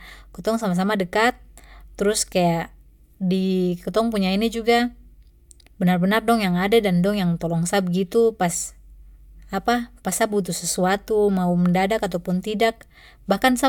kitong sama sama dekat trus kaya di kitong punya ini juga benar benar dong yang ada dan dong yang tolong sa begitu pas apa pas sa butuh sesuatu mau mendadak ataupun tidak bahkan